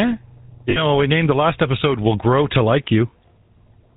Eh? You know, we named the last episode Will Grow to Like You.